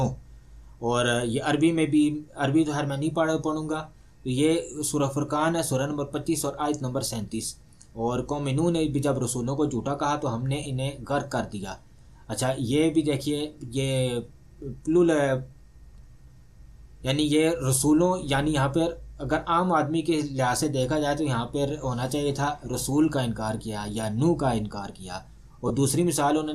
और ये अरबी में भी अरबी तो हर मैं नहीं पढ़ पढ़ूँगा तो ये सूरह फुरकान है सूरह नंबर पच्चीस और आयत नंबर सैंतीस और कौम नू ने भी जब रसूलों को झूठा कहा तो हमने इन्हें गर्क कर दिया अच्छा ये भी देखिए ये यानी ये रसूलों यानी यहाँ पर अगर आम आदमी के लिहाज से देखा जाए तो यहाँ पर होना चाहिए था रसूल का इनकार किया या नू का इनकार किया और दूसरी मिसाल उन्होंने